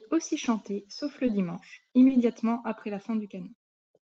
aussi chanté, sauf le dimanche, immédiatement après la fin du canon.